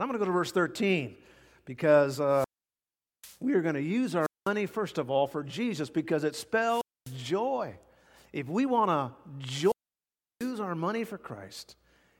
I'm going to go to verse 13 because we are going to use our money, first of all, for Jesus because it spells joy. If we want to our money for Christ,